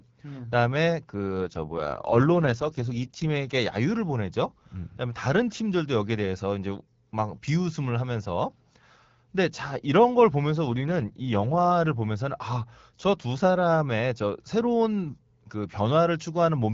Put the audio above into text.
음. 그다음에 그 저 뭐야 언론에서 계속 이 팀에게 야유를 보내죠. 그다음에 다른 팀들도 여기에 대해서 이제 막 비웃음을 하면서 근데 자 이런 걸 보면서 우리는 이 영화를 보면서는 아저 두 사람의 저 새로운 그 변화를 추구하는